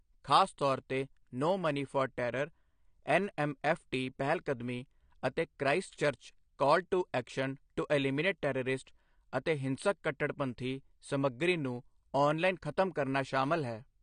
ਖਾਸ ਤੌਰ ਤੇ no money for terror NMFT ਪਹਿਲਕਦਮੀ ਅਤੇ Christchurch call to action to eliminate terrorist ਅਤੇ ਹਿੰਸਕ ਕੱਟੜਪੰਥੀ ਸਮੱਗਰੀ ਨੂੰ ਔਨਲਾਈਨ ਖਤਮ ਕਰਨਾ ਸ਼ਾਮਲ ਹੈ।